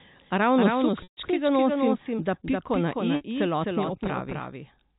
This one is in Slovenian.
A ravno suknjič, ki ga nosim, da piko na i celotni opravi.